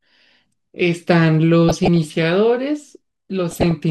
están los iniciadores, los centinelas